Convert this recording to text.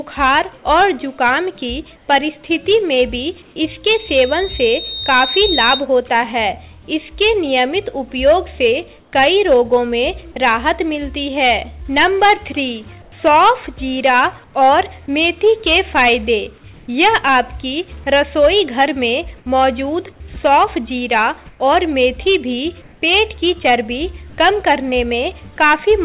बुखार और जुकाम की परिस्थिति में भी इसके सेवन से काफ़ी लाभ होता है इसके नियमित उपयोग से कई रोगों में राहत मिलती है नंबर थ्री सौफ जीरा और मेथी के फायदे यह आपकी रसोई घर में मौजूद सौफ जीरा और मेथी भी पेट की चर्बी कम करने में काफ़ी